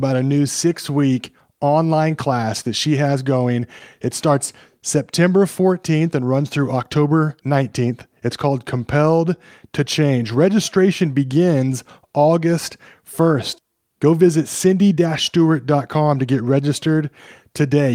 about a new six week online class that she has going. It starts September 14th and runs through October 19th. It's called Compelled to Change. Registration begins August 1st. Go visit cindy-stewart.com to get registered today.